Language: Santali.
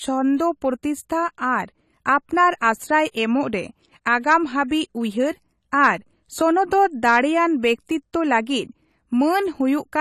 ᱪᱷᱚᱱᱫᱚ ᱯᱨᱚᱛᱤᱥᱴᱷᱟ ᱟᱨ ᱟᱯᱱᱟᱨ ᱟᱥᱨᱟᱭ ᱮᱢᱚᱜ ᱨᱮ ᱟᱜᱟᱢ ᱦᱟᱹᱵᱤᱡ ᱩᱭᱦᱟᱹᱨ ᱟᱨ ᱥᱚᱱᱚᱫᱚᱨ ᱫᱟᱲᱮᱭᱟᱱ ᱵᱮᱠᱛᱤᱛᱛᱚ ᱞᱟᱹᱜᱤᱫ ᱢᱟᱹᱱ ᱦᱩᱭᱩᱜ